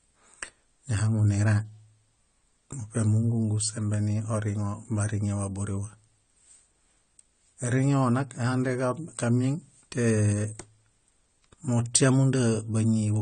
nihaŋunirẽhe. muṗe múngungu sembenioriŋo bariŋewa bórewa. Eriŋeonak ehandekamieŋ témutiamunda